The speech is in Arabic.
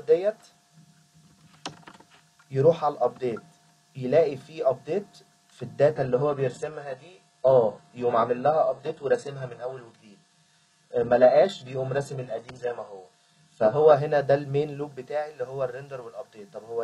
ديت يروح على الابديت يلاقي فيه ابديت في الداتا اللي هو بيرسمها دي اه يقوم عامل لها ابديت وراسمها من اول وجديد آه، ملقاش بيقوم راسم القديم زي ما هو فهو هنا ده المين لوب بتاعي اللي هو الريندر والابديت طب هو